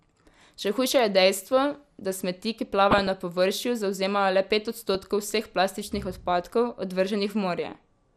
Še hujše je dejstvo, da smeti, ki plavajo na površju, zavzemajo le pet odstotkov vseh plastičnih odpadkov, odvrženih v morje.